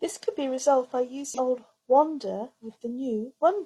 This could be resolved by using old "wander" with the new "wunder".